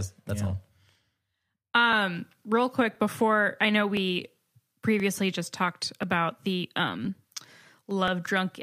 is. That's yeah. all. Um, real quick before I know we previously just talked about the um love drunk